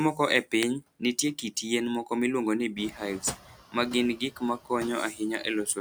moko e piny, nitie kit yien moko miluongo ni beehives, ma gin gik ma konyo ahinya e loso